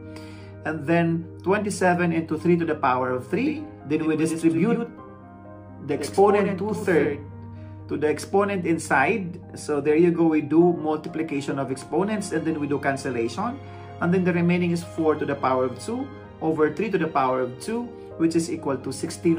And then 27 into 3 to the power of 3. Then we distribute the exponent 2 third to the exponent inside. So there you go. We do multiplication of exponents and then we do cancellation. And then the remaining is 4 to the power of 2 over 3 to the power of 2 which is equal to 16